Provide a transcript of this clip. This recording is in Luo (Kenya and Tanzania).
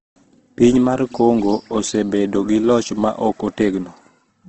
Piny mar Congo osebedo gi loch maok otegno